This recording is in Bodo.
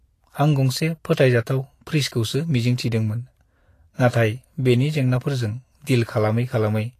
आं गंसे फोथायजाथाव फ्रिजखौसो मिजिं थिदोंमोन, नाथाय बेनि जेंनाफोरजों डिल खालामै-खालामै